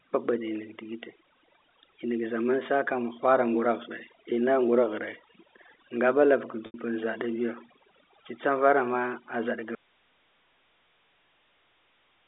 mɓu ɓa dinaka digite ina ka zam an saka kam whara ngura ghire ina ngura ghire ngaba lab gudup zaɓa biyo tsitan varama a zalga